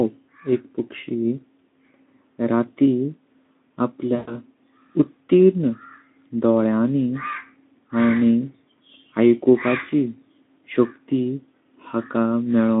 पक्षी राती आपल्या उत्तीर्ण डोळ्यांनी आणि ऐकपाची शक्ती हाका मिळूनम